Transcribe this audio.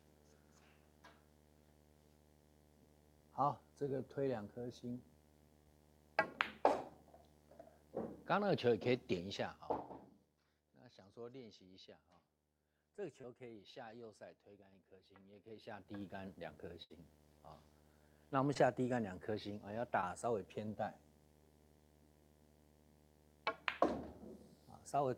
好，这个推两颗星。刚那个球也可以点一下啊，那想说练习一下啊，这个球可以下右塞推杆一颗星，也可以下第一杆两颗星。那我们下第一杆两颗星啊，要打稍微偏带，啊，稍微